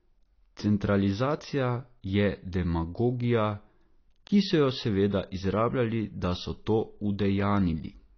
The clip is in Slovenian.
Centralizacija je demagogija, ki so jo seveda izrabljali da so to udejanili.